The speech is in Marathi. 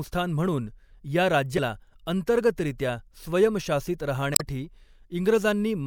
संस्थान म्हणून या राज्याला अंतर्गतरित्या स्वयंशासित राहण्यासाठी इंग्रजांनी